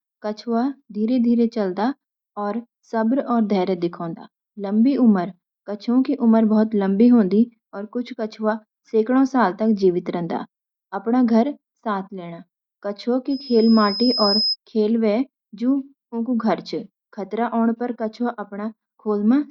कछुआ धीरे-धीरे चालदा, सब्र और धैर्य दिखोंदा। लंबी उमर: कछुओं की उमर बहुत लंबी हों दी, कुछ कछुआ सैकड़ों साल तक जीवीत रैनदा। अपण घर साथ लेण: कछुए की खाल मोटी औ खोल ह्वे ज्वो उकु घर ह्वे। खतरा औणे पे कछुआ अपन खोल में